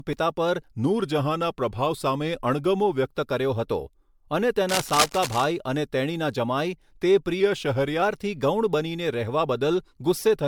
પિતા પર નૂર જહાંના પ્રભાવ સામે અણગમો વ્યક્ત કર્યો હતો અને તેના સાવકા ભાઈ અને તેણીના જમાઈ, તે પ્રિય શહરયારથી ગૌણ બનીને રહેવા બદલ ગુસ્સે